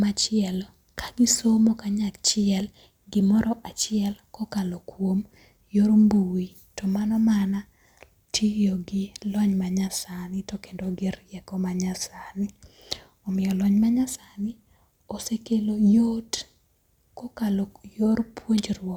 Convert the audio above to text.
machielo kagisomo kanya chiel gimoro achiel kokalo kuom yor mbui to manomana tiyo gi lony manyasani to kendo gi rieko manyasani, omiyo lony manyasani osekelo yot kokalo yor puonjruok